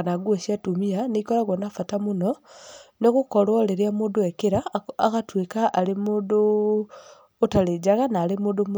kana nguo cia atumia, nĩ ikoragwo na bata mũno, nĩ gũkorwo rĩrĩa mũndũ ekĩra, agatuĩka arĩ mũndũ ũtarĩ njaga, na arĩ mũndũ